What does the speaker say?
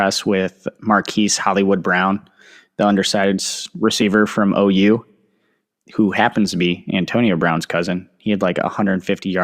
impressed with Marquise Hollywood Brown, the undersized receiver from OU, who happens to be Antonio Brown's cousin. He had like 150